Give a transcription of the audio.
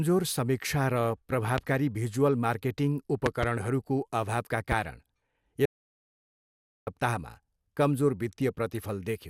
कमजोर समीक्षा र प्रभावकारी भिजुअल मार्केटिङ उपकरणहरूको अभावका कारण, सप्ताहमा कमजोर वित्तीय प्रतिफल देख्यो।